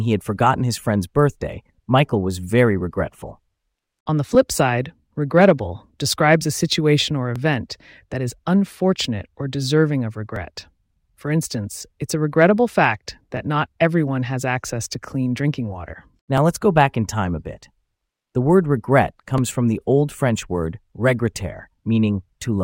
he had forgotten his friend's birthday, Michael was very regretful. On the flip side, regrettable describes a situation or event that is unfortunate or deserving of regret. For instance, it's a regrettable fact that not everyone has access to clean drinking water. Now let's go back in time a bit. The word regret comes from the old French word regretter, meaning to